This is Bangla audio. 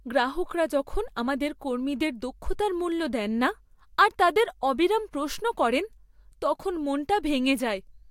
গ্রাহকরা যখন আমাদের কর্মীদের দক্ষতার মূল্য দেন না আর তাদের অবিরাম প্রশ্ন করেন, তখন মনটা ভেঙে যায়।